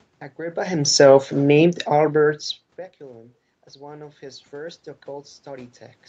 Agrippa himself named Albert's "Speculum" as one of his first occult study texts.